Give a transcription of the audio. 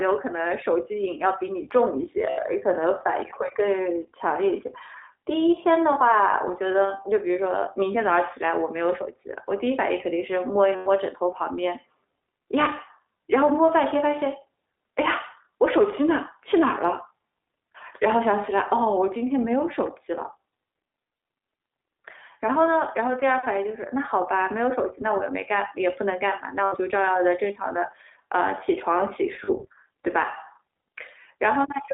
觉我可能手机瘾要比你重一些，也可能反应会更强烈一些。第一天的话，我觉得就比如说明天早上起来我没有手机了，我第一反应肯定是摸一摸枕头旁边呀，然后摸半天发现，哎呀，我手机呢？去哪儿了？然后想起来，哦，我今天没有手机了。然后呢，然后第二反应就是，那好吧，没有手机，那我也没干，也不能干嘛，那就照样的正常的，呃，起床洗漱，对吧？然后呢就